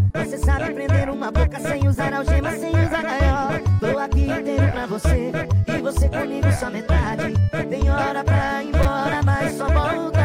Você sabe prender uma boca sem usar algema, sem usar gaiola Tô aqui inteiro pra você E você comigo só metade Tem hora pra ir embora, mas só volta,